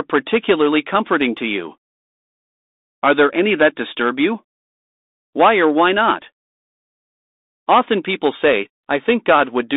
particularly comforting to you? Are there any that disturb you? Why or why not? Often people say, I think God would do